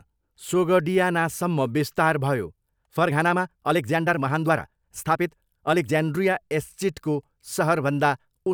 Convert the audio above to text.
सोगडियानासम्म विस्तार भयो, फरघानामा अलेक्ज्याण्डर महान्द्वारा स्थापित अलेक्ज्यान्ड्रिया एस्चिटको सहरभन्दा